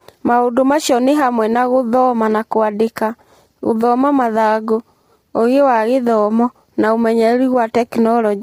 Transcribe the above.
Maũndũ macio nĩ hamwe na gũthoma na kwandĩka, gũthoma mathangũ, ũgĩ wa gĩthomo, na ũmenyeru wa tekinoronjĩ.